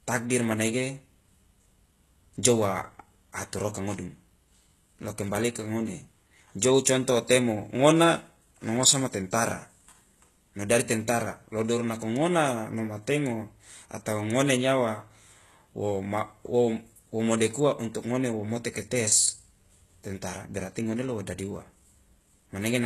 takdir manege jou aatur oka ngodumu lo kembali ke ngone jou contoh otemo ngona no ngosama tentara no dadi tentara lo duru nako ngona nomatengo atau ngone nyawa wo wo modekuwa untuk ngone wo moteke tes tentara berarti ngone lo wo dadi uwa manege